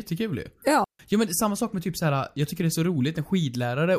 jättekul ju. Ja. Ja men samma sak med typ så här. jag tycker det är så roligt när skidlärare